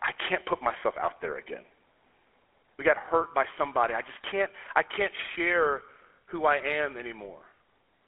I can't put myself out there again. We got hurt by somebody. I just can't, I can't share who I am anymore.